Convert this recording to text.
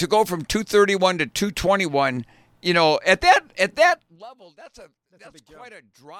to go from 231 to 221 you know, at that at that level, that's a that's, that's a quite jump. a drop.